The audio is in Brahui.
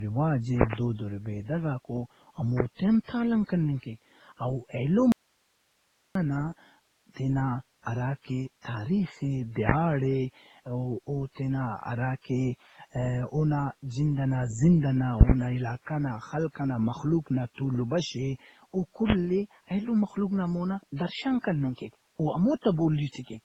رواج اے، دود و ربیدہ غاک اوہموتِم تالان کننگ کیک اوایلومخلوق نا تینا ہراکہ تاریخ اے، دیہاڑ اے او تینا ہراکہ اونا جند ئنا، زند ئنا، اونا علاقہ نا خلق ئنا مخلوق نا تول و بش اے اوکل ئے ایلو مخلوق نا مونا درشان کننگ کیک، او ہموتا بولی ٹے کیک۔